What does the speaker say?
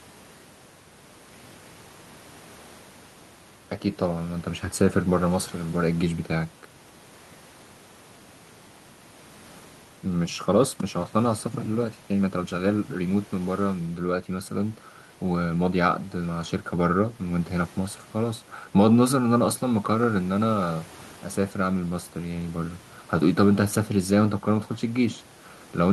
اكيد طبعا انت مش هتسافر بره مصر غير بره الجيش بتاعك مش خلاص مش هطلع على السفر دلوقتي يعني ما انت لو شغال ريموت من بره من دلوقتي مثلا وماضي عقد مع شركة بره وانت هنا في مصر خلاص بغض النظر ان انا اصلا مقرر ان انا اسافر اعمل ماستر يعني بره هتقولي طب انت هتسافر ازاي وانت مقرر ما تدخلش الجيش لو